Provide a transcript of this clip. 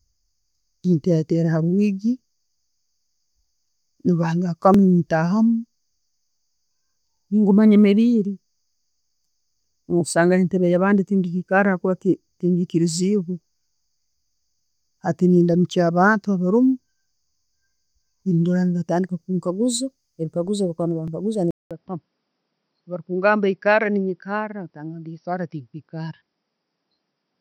nenteratera harwigi, nebangarukamu netahamu, nguma nyemerire, bwenkusanga entebbe yabandi, tinikirizibwe. Hati, nendamukya abantu abaliimu, nendora nebatandika kunguza, ebikaguzo byebankuguza nembigarukamu, bwebakungamba ekara, nenikara, obwebakugamba ntayikara, tinkwikara.